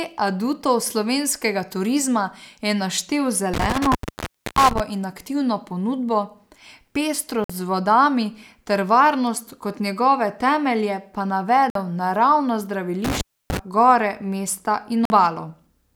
adutov slovenskega turizma je naštel zeleno, in aktivno ponudbo, pestrost z vodami ter varnost, kot njegove temelje pa navedel naravna zdravilišča, gore, mesta in obalo.